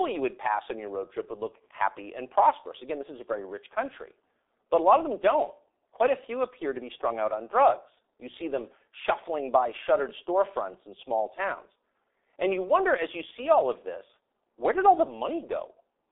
you would pass on your road trip would look happy and prosperous. Again, this is a very rich country. But a lot of them don't. Quite a few appear to be strung out on drugs. You see them shuffling by shuttered storefronts in small towns. And you wonder as you see all of this, where did all the money go?